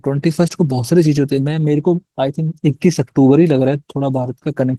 twenty first को बहुत सारी चीजें होती है मैं मेरे को आई थिंक इक्कीस अक्टूबर ही लग रहा है थोड़ा भारत का